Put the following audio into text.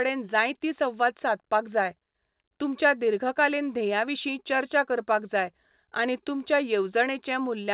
कडेन जायतीं संवाद सादपाक जाय, तुमच्या दीर्घकालीन ध्येयां विशीं चर्चा करपाक जाय आनी तुमच्या येवजणेचें